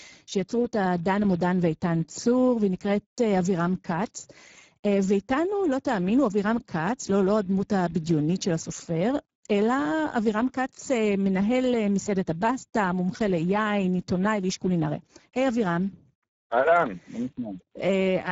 שיצרו אותה דן עמודן ואיתן צור, והיא נקראת אה, אבירם כץ. אה, ואיתנו, לא תאמינו, אבירם כץ, לא, לא הדמות הבדיונית של הסופר, אלא אבירם כץ, מנהל מסעדת הבסטה, מומחה ליין, עיתונאי ואיש קולינרי. היי hey, אבירם. אהלן, מה אה,